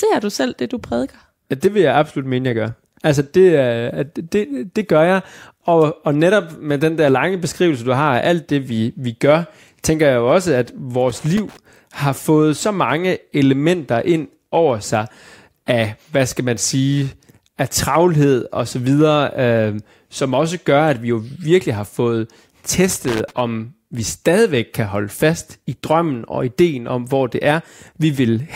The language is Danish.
du selv det, du prædiker? Ja, det vil jeg absolut mene, jeg gør. Altså, det, det, det gør jeg. Og, og netop med den der lange beskrivelse, du har af alt det, vi, vi gør, tænker jeg jo også, at vores liv har fået så mange elementer ind over sig af, hvad skal man sige, af travlhed og så videre, øh, som også gør, at vi jo virkelig har fået testet, om vi stadigvæk kan holde fast i drømmen og ideen om, hvor det er, vi vil